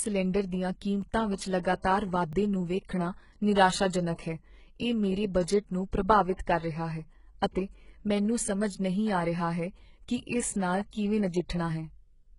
Cylinder ਦੀਆਂ ਕੀਮਤਾਂ ਵਿੱਚ ਲਗਾਤਾਰ ਵਾਧੇ ਨੂੰ ਵੇਖਣਾ ਨਿਰਾਸ਼ਾਜਨਕ ਹੈ। ਇਹ ਮੇਰੇ ਬਜਟ ਨੂੰ ਪ੍ਰਭਾਵਿਤ ਕਰ ਰਿਹਾ ਹੈ, ਅਤੇ ਮੈਨੂੰ ਸਮਝ ਨਹੀਂ ਆ ਰਿਹਾ ਹੈ ਕਿ ਇਸ ਨਾਲ ਕਿਵੇਂ ਨਜਿੱਠਣਾ ਹੈ।